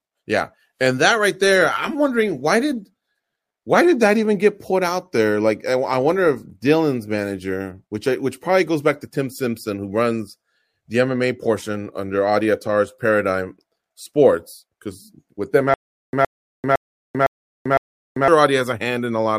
Yeah. And that right there, I'm wondering why did why did that even get put out there? Like I, I wonder if Dillon's manager, which I, which probably goes back to Tim Simpson who runs the MMA portion under Audie Attar's Paradigm Sports cuz with them having sure Audie has a hand in a lot